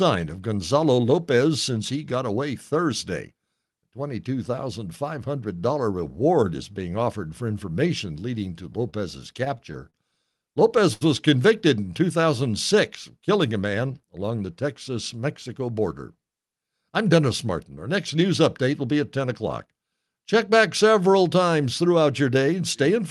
sign of Gonzalo Lopez since he got away Thursday. $22,500 reward is being offered for information leading to Lopez's capture. Lopez was convicted in 2006 of killing a man along the Texas Mexico border. I'm Dennis Martin. Our next news update will be at 10 o'clock. Check back several times throughout your day and stay